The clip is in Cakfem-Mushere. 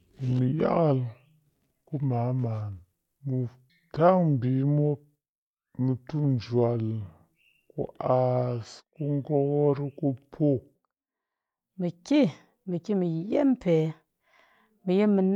mɨ yakal ku mama ma mu tang ɓii mop mu tu jwal ku ass ku gokor ku puk mɨki mɨ ki yem pee, mu yem mɨ